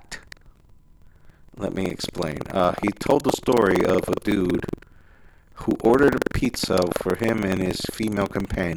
Let me explain. Uh, he told the story of a dude who ordered a pizza for him and his female companion